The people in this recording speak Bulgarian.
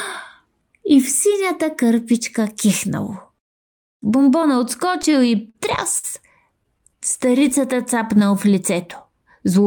и в синята кърпичка кихнало. Бомбона отскочил и тряс. Старицата цапнал в лицето.